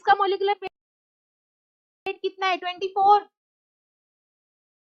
इसका molecular weight कितना है ट्वेंटी फोर